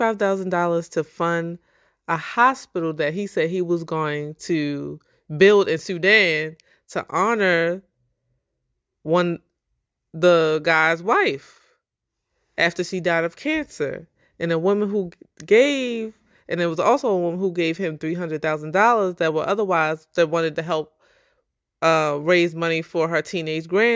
$75,000 to fund a hospital that he said he was going to build in Sudan to honor one the guy's wife after she died of cancer. And a woman who gave, and it was also a woman who gave him $300,000 that were otherwise, that wanted to help uh, raise money for her teenage